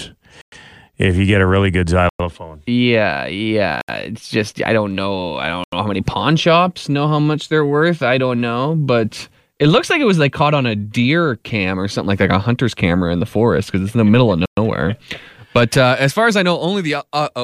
if you get a really good xylophone. Yeah, yeah. It's just I don't know. I don't know how many pawn shops know how much they're worth. I don't know, but it looks like it was like caught on a deer cam or something like like a hunter's camera in the forest because it's in the middle of nowhere. But uh, as far as I know, only the uh, uh